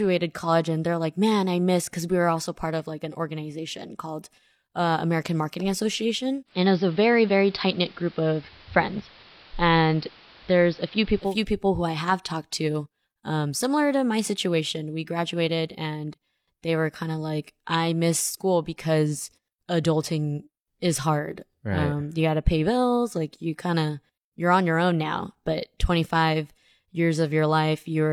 graduated college and they're like, man, I miss because we were also part of like an organization called uh, American Marketing Association. And it was a very, very tight knit group of friends. And there's a few people who I have talked to, um, similar to my situation. We graduated and they were kind of like, I miss school because adulting is hard. Right. Um, you got to pay bills. Like you kind of, you're on your own now, but 25 years of your life, you're